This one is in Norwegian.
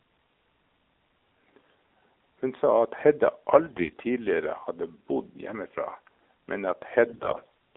Hun sa at Hedda aldri tidligere hadde bodd hjemmefra, men at Hedda